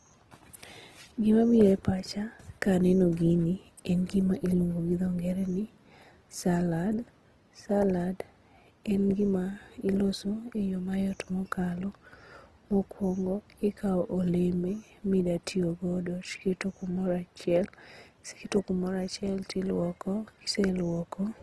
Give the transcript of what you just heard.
Gima biro e pacha kaneno gini en gima iluongo gi dho ngere ni salad. Salad en gima iloso e yo mayot mokalo. Mokwongo ikawo olembe mida tiyogodo tiketo kumoro achiel tilwoko, kiselwoko